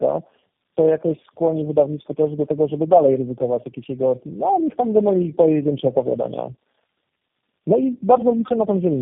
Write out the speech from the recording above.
to jakoś skłoni wydawnictwo też do tego, żeby dalej ryzykować jakieś jego, no niech tam będą mi pojedyncze opowiadania. No i bardzo liczę na tą